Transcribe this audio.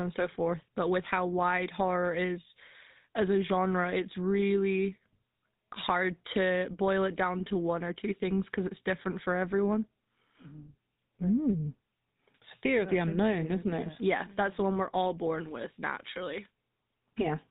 and so forth. But with how wide horror is as a genre, it's really hard to boil it down to one or two things because it's different for everyone. Mm. Mm. It's a fear of that's the unknown, isn't it? Yeah, that's the one we're all born with naturally. Yeah.